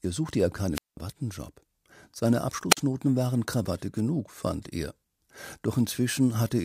er suchte ja keinen Krawattenjob. Seine Abschlussnoten waren Krawatte genug, fand er. Doch inzwischen hatte er